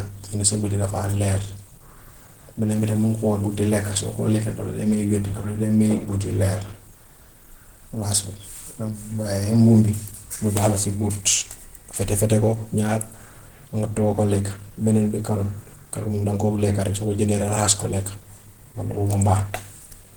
nga gis sa bët yi dafaa leer. Beneen bi tam mun nga koo bugg di lekka, soo ko lekkee daf lay may wér, daf la dee may bët yu leer, laas bi mbuum bi lu baax la si bët, fete fete ko ñaar nga doog a lekk. Beneen bi karoot; karoot moom danga koo lekka rek, soo ko jëndee nga raxas ko lekk moom boobu moom baax na.